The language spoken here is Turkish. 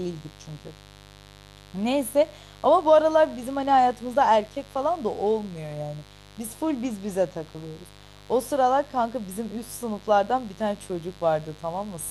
değildik çünkü. Neyse ama bu aralar bizim hani hayatımızda erkek falan da olmuyor yani. Biz full biz bize takılıyoruz. O sıralar kanka bizim üst sınıflardan bir tane çocuk vardı tamam mı?